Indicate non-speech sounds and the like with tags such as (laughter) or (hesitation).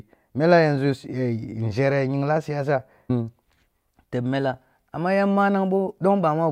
mela yanzu (hesitation) mela yanzu nȝhere yingla siyasa ɓamburum teb mela, amma ya manang ɓoh ɓa mu a